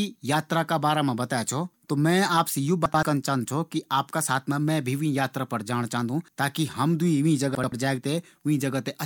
यात्रा का बारम बताई छौ त मैं आपसे या बात करना चांदु छौ कि आपका साथ मैं भी वीं यात्रा पर जाण चांदु छौ। ताकि हम दुइ वीं जगह पर जैक